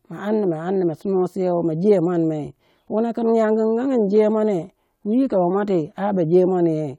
ma amna ma amna ma simuwese ma je muon, mai wuna kin yangi angi inje muone wui inka ba muati ara ba je muoniyei